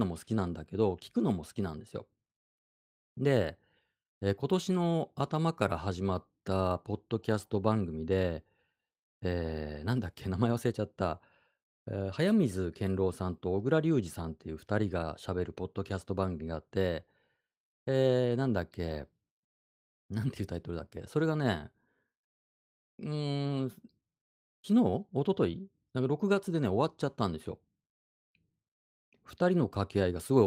のも好きなんだけど、聞くのも好きなんですよ。で、え今年の頭から始まったポッドキャスト番組で、えー、なんだっけ、名前忘れちゃった、えー、早水健郎さんと小倉隆二さんっていう二人が喋るポッドキャスト番組があって、えー、なんだっけ、なんていうタイトルだっけ、それがね、うーん、昨日おととなんか6月でね、終わっちゃったんですよ。二人の掛け合いがすごい